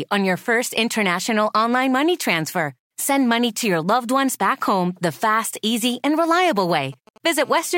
on your first international online money transfer. Send money to your loved ones back home the fast, easy, and reliable way. Visit